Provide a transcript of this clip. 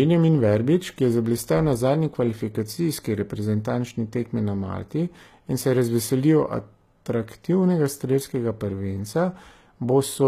Benjamin Verbič, ki je zablestel na zadnji kvalifikacijski reprezentančni tekmi na Malti in se razveselil atraktivnega strelskega prvenca, bo s